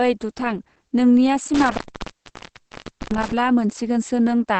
ओइ दुथां, नोंनिया सिमा नङाब्ला मोनसिगोनसो नों